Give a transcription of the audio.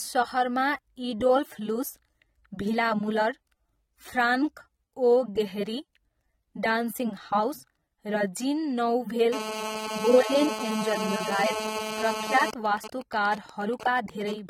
सहरमा Adolf Loos, Villa Muller, Frank O Gehry, Dancing House, र Jean Nouvel, Golden एन्जललगायत प्रख्यात वास्तुकारहरूका धेरै